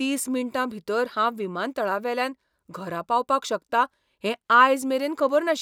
तीस मिनटां भितर हांव विमानतळावेल्यान घरा पावपाक शकता हें आयज मेरेन खबर